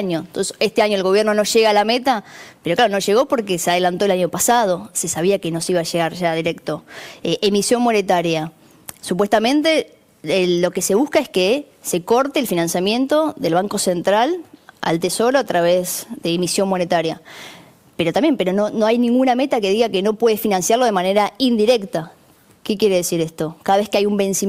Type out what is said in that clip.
año. Entonces, este año el gobierno no llega a la meta, pero claro, no llegó porque se adelantó el año pasado, se sabía que no se iba a llegar ya directo. Eh, emisión monetaria. Supuestamente lo que se busca es que se corte el financiamiento del Banco Central al Tesoro a través de emisión monetaria. Pero también, pero no, hay ninguna meta que diga que no puede financiarlo de manera indirecta. ¿Qué quiere decir esto? Cada vez que hay un vencimiento